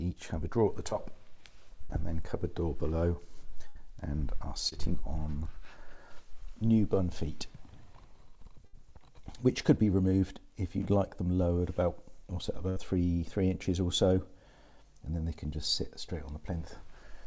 each have a drawer at the top and then cupboard door below and are sitting on new bun feet, which could be removed if you'd like them lowered about also about three, three inches or so. And then they can just sit straight on the plinth.